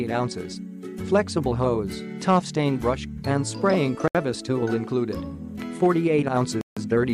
ounces flexible hose, tough stain brush, and spraying crevice tool included. 48 ounces dirty